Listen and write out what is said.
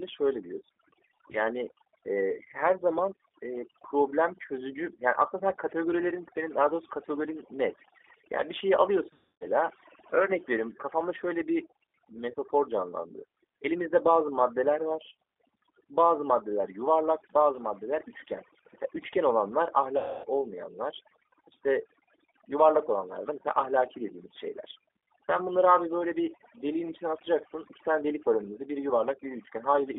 şöyle diyorsun. Yani e, her zaman e, problem çözücü yani aslında sen kategorilerin senin daha doğrusu kategorin net. Yani bir şeyi alıyorsun mesela örnek veriyorum kafamda şöyle bir metafor canlandı. Elimizde bazı maddeler var. Bazı maddeler yuvarlak, bazı maddeler üçgen. Mesela üçgen olanlar ahlaki olmayanlar. İşte Yuvarlak olanlar da mesela ahlaki dediğimiz şeyler. Sen bunları abi böyle bir deliğin içine atacaksın. İki tane delik var önümüzde. Biri yuvarlak, biri üçgen. Haliyle